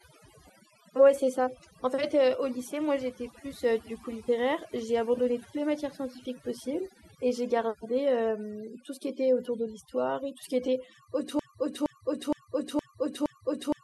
Ouais, c'est ça. En fait, euh, au lycée, moi, j'étais plus euh, du coup littéraire. J'ai abandonné toutes les matières scientifiques possibles et j'ai gardé euh, tout ce qui était autour de l'histoire et tout ce qui était autour